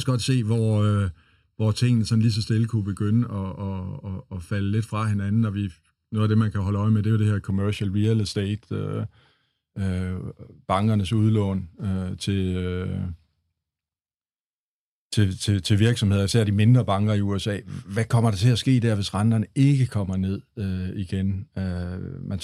godt se, hvor... Øh, hvor tingene sådan lige så stille kunne begynde at, at, at, at falde lidt fra hinanden, og vi, noget af det, man kan holde øje med, det er jo det her commercial real estate, øh, øh, bankernes udlån øh, til, øh, til, til, til virksomheder, især de mindre banker i USA. Hvad kommer der til at ske der, hvis renterne ikke kommer ned øh, igen? Øh, man